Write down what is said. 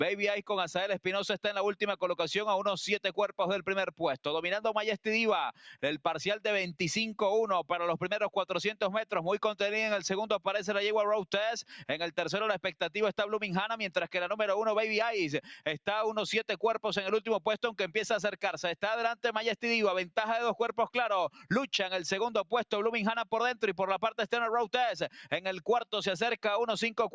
Baby Ice con Azael Espinosa está en la última colocación a unos siete cuerpos del primer puesto. Dominando Majesty Diva, el parcial de 25-1 para los primeros 400 metros. Muy contenido en el segundo aparece la yegua Road En el tercero la expectativa está Blooming Hannah mientras que la número uno Baby Ice está a unos siete cuerpos en el último puesto, aunque empieza a acercarse. Está adelante Majesty Diva, ventaja de dos cuerpos, claro. Lucha en el segundo puesto Blooming Hannah por dentro y por la parte externa Road En el cuarto se acerca a unos cinco